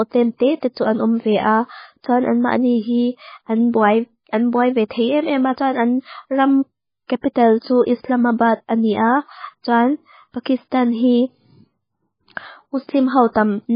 potem te, tetu an om ve a. Tuan an ma ani hi, an bwai, an bwai ve TMA ma, tuan an ram capital tu Islamabad ani a. Tuan Pakistan hi, Muslim hau tam,